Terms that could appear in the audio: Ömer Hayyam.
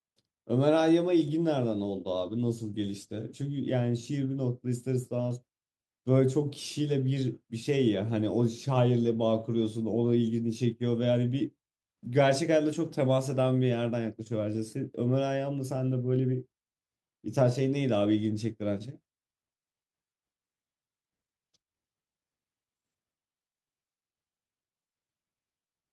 Ömer Hayyam'a ilgin nereden oldu abi? Nasıl gelişti? Çünkü yani şiir bir nokta ister istemez Böyle çok kişiyle bir bir şey ya hani o şairle bağ kuruyorsun ona ilgini çekiyor ve yani bir gerçek hayatta çok temas eden bir yerden yaklaşıyor bence. Sen- Ömer Hayyam da sende böyle bir bir tane şey neydi abi ilgini çektiren şey?